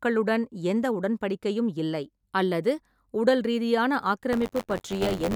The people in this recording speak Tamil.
மக்களுடன் எந்த உடன்படிக்கையும் இல்லை அல்லது உடல் ரீதியான ஆக்கிரமிப்பு பற்றிய எந்த